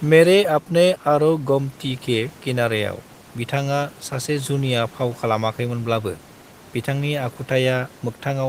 मेरे अपने आरो गोमती के किनारेआव, बिथाङा सासे जुनिया फाव खालामाखैमोनब्लाबो बिथांनि आखुथाया मोखथांआव